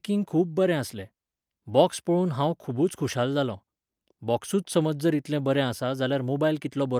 Packing खूब बरें आसलें. बॉक्स पळोवन हांव खुबूच खुशाल जालों. बॉक्सूच समज जर इतले बरें आसा जाल्यार मोबायल कितलो बरो